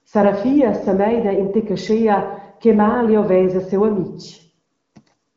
Sarafia semeina in tec aschia ch’Emalio vesa siu amitg.